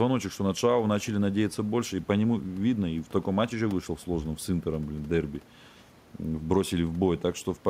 звоночек, что на Чао начали надеяться больше, и по нему видно, и в таком матче же вышел в Синтером, блин, дерби бросили в бой. Так что